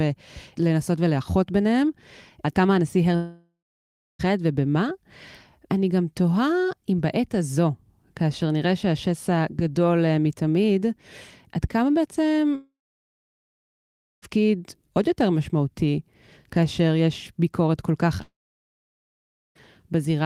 לנסות ולאחות ביניהם. עד כמה הנשיא הרצוג מתייחד ובמה. אני גם תוהה אם בעת הזו, כאשר נראה שהשסע גדול אה, מתמיד, עד כמה בעצם תפקיד עוד יותר משמעותי, כאשר יש ביקורת כל כך בזירה